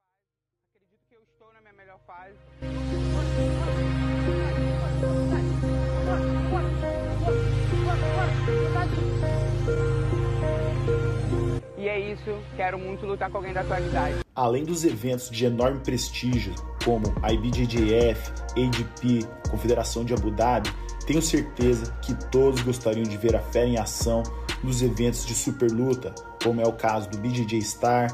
fase. Acredito que eu estou na minha melhor fase. E é isso, quero muito lutar com alguém da atualidade. Além dos eventos de enorme prestígio, como a IBJJF, ADP, Confederação de Abu Dhabi, tenho certeza que todos gostariam de ver a fera em ação nos eventos de super luta, como é o caso do BJJ Star,